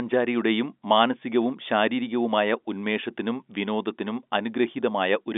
സഞ്ചാരിയുടെയും മാനസികവും ശാരീരികവുമായ ഉന്മേഷത്തിനും വിനോദത്തിനും അനുഗൃഹീതമായ ഒരു